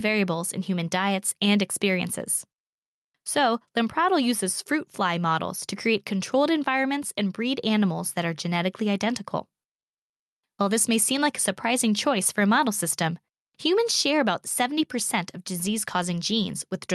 variables in human diets and experiences. So, Lempradl uses fruit fly models to create controlled environments and breed animals that are genetically identical. While this may seem like a surprising choice for a model system, humans share about 70% of disease causing genes with